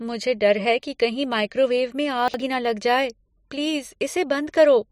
मुझे डर है कि कहीं माइक्रोवेव में आग ही न लग जाए। प्लीज़ इसे बंद करो।